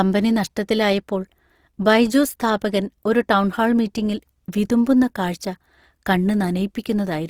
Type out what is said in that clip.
Company നഷ്ടത്തിലായപ്പോൾ ബൈജൂസ് സ്ഥാപകൻ ഒരു ടൗൺഹാൾ മീറ്റിംഗിൽ വിതുമ്പുന്ന കാഴ്ച്ച കണ്ണ് നനയിപ്പിക്കുന്നതായിരുന്നു.